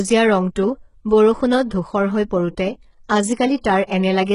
সেউজীয়া ৰংটো বৰষুণত ধূসৰ হৈ পৰোঁতে আজিকালি তাৰ এনে লাগে